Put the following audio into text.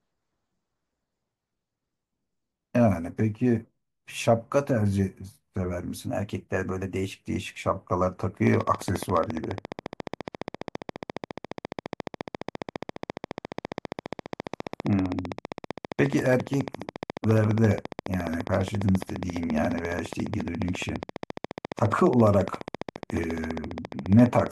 Yani peki şapka tercih sever misin? Erkekler böyle değişik değişik şapkalar takıyor, aksesuar gibi. Hmm. Peki erkeklerde yani karşı cins dediğim yani veya işte ilgi duyduğun kişi takı olarak e, ne